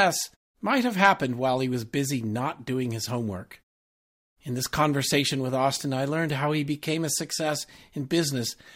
might have happened while he was busy not doing his homework. In this conversation with Austin, I learned how he became a success in business